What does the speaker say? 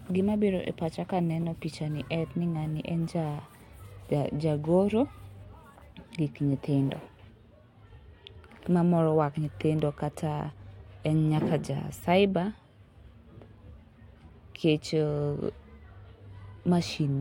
Gima biro e pacha kaneno picha ni en ni ng'ani en jagoro gik nyithindo. Gik mamoro wang' nyithindo, kata en nyaka ja cyber nikech machine